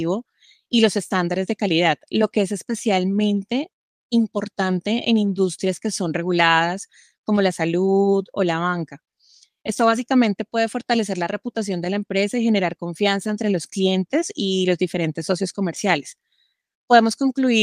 y los estándares de calidad, lo que es especialmente importante en industrias que son reguladas, como la salud o la banca. Esto básicamente puede fortalecer la reputación de la empresa y generar confianza entre los clientes y los diferentes socios comerciales. Podemos concluir